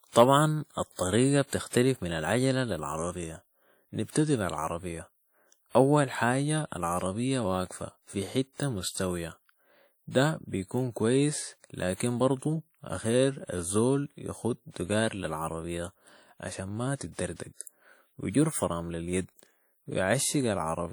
طبعا الطريقه بتختلف من العجله لي العربيه ، نبتدي بالعربيه اول حاجه العربيه واقفه في حته مستويه ده بيكون كويس لكن برضو اخير الزول يخت دقار للعربيه ،عشان ما تتدردق و ويجر فرامل اليد ويعشق العربيه